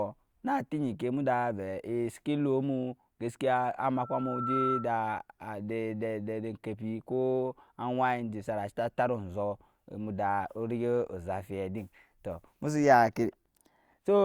na tinyi ŋke amada vɛs ee seke lɔt mu gaskiya a maku mu je eda ede enkepi ko awa ende sana tat nzɔɔ emada orege o zapiɛ din tɔ emu su ya ŋke so